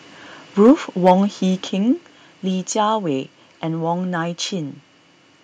Ruth Wong Hie King Li Jiawei and Wong Nai Chin